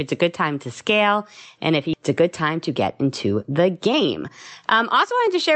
it's a good time to scale. And if you it's a good time to get into the game. Um, also wanted to share